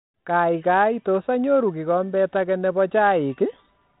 Kaikai tos anyoru kikombet age nebo chaik